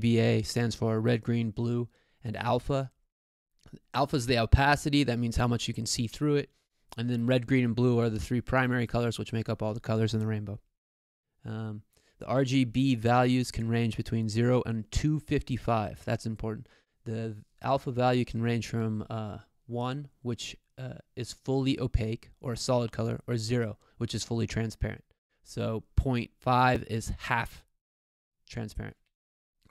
RGBA stands for red, green, blue, and alpha. Alpha is the opacity, that means how much you can see through it. And then red, green, and blue are the three primary colors which make up all the colors in the rainbow. Um, the RGB values can range between 0 and 255. That's important. The alpha value can range from uh, one, which uh, is fully opaque or a solid color, or zero, which is fully transparent. So 0.5 is half transparent.